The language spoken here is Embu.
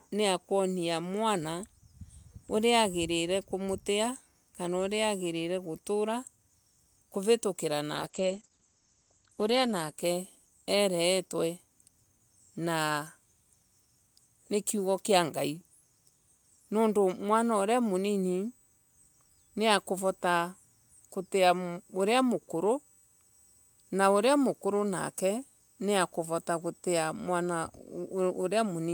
nikwonia mwana. uria agirire kumutia kana uria agirire gutura. Kuritukira nake. uria nake ereetwe na nikugo kia ngai. Niundu mwana uria munini niakuvota kutia uria mukuru na. Uria mukuru nake ni ukovota ketia uria munini.